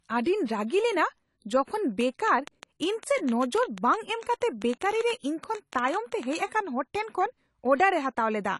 ᱟᱹᱰᱤᱧ ᱨᱟᱹᱜᱤ ᱞᱮᱱᱟ ᱡᱚᱠᱷᱚᱱ ᱵᱮᱠᱟᱨ ᱤᱧᱥᱮᱫ ᱱᱚᱡᱚᱨ ᱵᱟᱝ ᱮᱢ ᱠᱟᱛᱮ ᱵᱮᱠᱟᱨᱤ ᱨᱮ ᱤᱧᱠᱷᱚᱱ ᱛᱟᱭᱚᱢᱛᱮ ᱦᱮᱡ ᱟᱠᱟᱱ ᱦᱚᱲ ᱴᱷᱮᱱ ᱠᱷᱚᱱ ᱚᱨᱰᱟᱨ ᱮ ᱦᱟᱛᱟᱣ ᱞᱮᱫᱟ